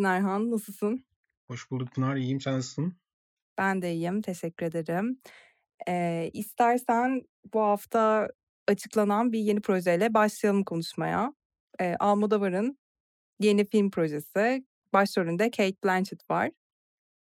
Erhan. Nasılsın? Hoş bulduk Pınar. İyiyim. Sen nasılsın? Ben de iyiyim. Teşekkür ederim. Ee, istersen bu hafta açıklanan bir yeni projeyle başlayalım konuşmaya. Ee, Almodovar'ın yeni film projesi. Başrolünde Kate Blanchett var.